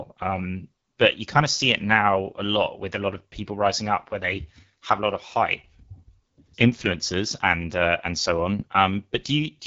Um, but you kind of see it now a lot with a lot of people rising up where they have a lot of hype influencers and uh, and so on. Um, but do you do